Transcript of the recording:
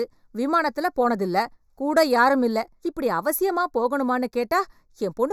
விமானத்துல போனதில்ல, கூட யாருமில்ல, இப்படி அவசியமாப் போகணுமான்னு கேட்டா என் பொண்ணு